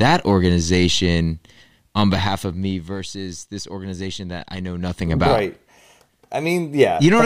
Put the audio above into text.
that organization on behalf of me versus this organization that I know nothing about. Right. I mean, yeah. You know what